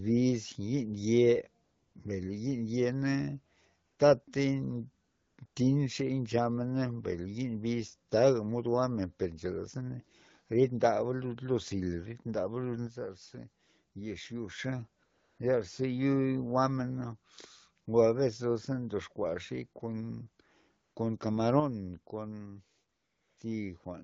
bis yi'n ye per le yi'n yena tatey ntixey ncha mena mbay le yi'n bis taga mod jwa'men per nchelazana rid ndaba lo zil rid ndaba luda a zeraze yex yuxa sara ze yui jwa'mena nzo bes ndoxkuaxa kon- kon kamaron kon zi jwa'n